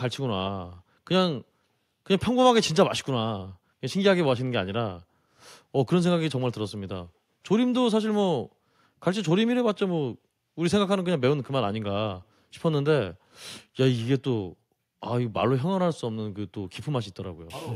갈치구나. 그냥 그냥 평범하게 진짜 맛있구나. 신기하게 맛있는 게 아니라 어 그런 생각이 정말 들었습니다. 조림도 사실 뭐 갈치 조림이래 봤자 뭐 우리 생각하는 그냥 매운 그만 아닌가 싶었는데 야 이게 또 아, 이 말로 형언할 수 없는 그 또 깊은 맛이 있더라고요.